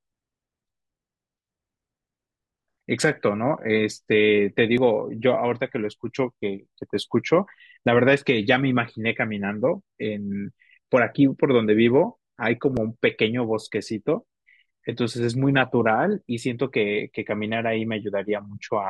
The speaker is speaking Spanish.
exacto, ¿no? Este, te digo, yo ahorita que lo escucho, que, que te escucho, la verdad es que ya me imaginé caminando en, por aquí, por donde vivo, hay como un pequeño bosquecito, entonces es muy natural y siento que, que caminar ahí me ayudaría mucho a,